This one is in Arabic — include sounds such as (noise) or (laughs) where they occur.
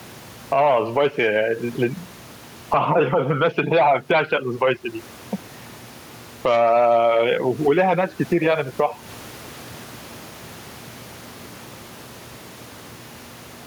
اه سبايسي لل- (laughs) اه ايوه للناس اللي هي بتعشق السبايسي دي ف و- ولها ناس كتير يعني بتروح